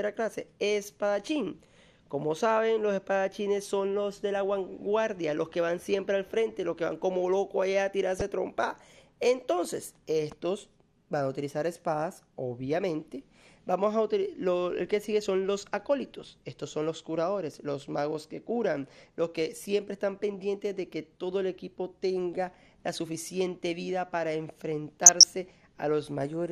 clase, espadachín. Como saben, los espadachines son los de la vanguardia, los que van siempre al frente, los que van como loco allá a tirarse trompa. Entonces, estos van a utilizar espadas, obviamente. Vamos a utilizar, el que sigue son los acólitos. Estos son los curadores, los magos que curan, los que siempre están pendientes de que todo el equipo tenga la suficiente vida para enfrentarse a los mayores